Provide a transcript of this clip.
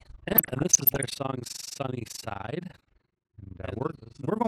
Yep, and this is their song Sunny Side. And, uh, And we're so- we're going